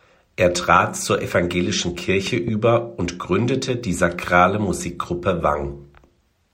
Er trat zur evangelischen Kirche über und gründete die sakrale Musikgruppe "Wang".